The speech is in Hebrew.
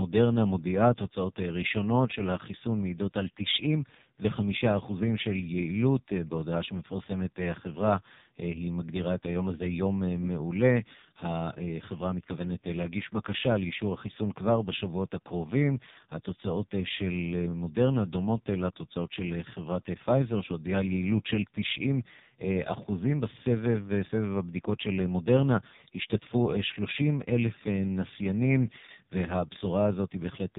מודרנה מודיעה תוצאות אה, ראשונות של החיסון מעידות על 95 של יעילות. אה, בהודעה שמפרסמת אה, החברה, היא מגדירה את היום הזה יום מעולה. החברה מתכוונת להגיש בקשה לאישור החיסון כבר בשבועות הקרובים. התוצאות של מודרנה דומות לתוצאות של חברת פייזר, שהודיעה על יעילות של 90 אחוזים בסבב, סבב הבדיקות של מודרנה. מודרנה השתתפו 30 אה, אלף אה, נסיינים, והבשורה הזאת היא בהחלט